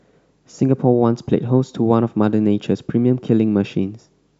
Singapore once played host to one of Mother Nature's premium killing machines